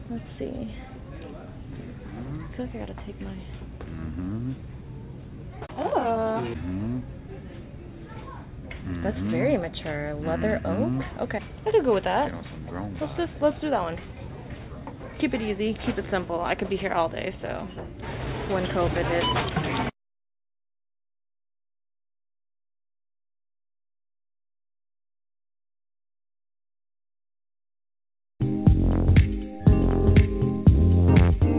Let's see. I feel like I gotta take my... Mm -hmm. Oh. Mm -hmm. That's mm-hmm. very mature. Leather mm -hmm. oak? Okay. I could go with that. Let's just let's do that one. Keep it easy, keep it simple. I could be here all day, so when COVID with